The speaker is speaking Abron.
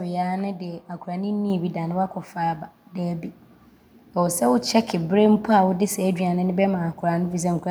a ne deɛ akwadaa no nnii bi da no, woakɔfa aba daabi, ɔwɔ sɛ wohu berɛ mpo a wode saa aduane no bɛma akwadaa firi sɛ nkwadaa